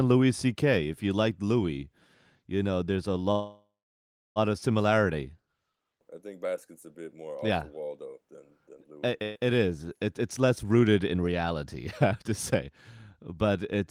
Louis C.K. If you liked Louis, you know, there's a lot of similarity. I think Basket's a bit more off yeah. the wall though than, than Louis. it, it is. It, it's less rooted in reality. I have to say but it's